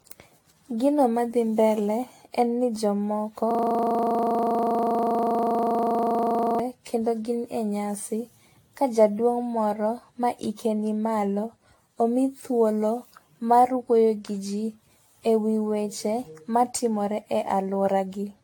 Gino madhi mbele en ni jomoko kendo gin e nyasi ka jaduong' moro ma hike ni malo omi thuolo mar wuoyo gi jii ewi weche matimore e aluoragi.